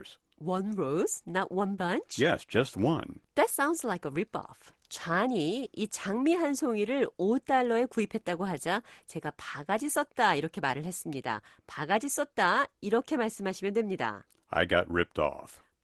one rose, not one bunch? Yes, just one. That sounds like a ripoff. 존이 이 장미 한 송이를 5달러에 구입했다고 하자 제가 바가지 썼다 이렇게 말을 했습니다. 바가지 썼다 이렇게 말씀하시면 됩니다. I got ripped off.